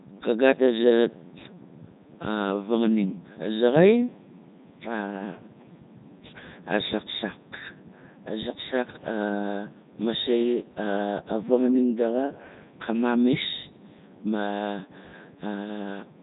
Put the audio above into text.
Ka gaat aza fanganing. Azaxau. a zakzak. A zakzak masei a vanganing daxa. Ka mamis.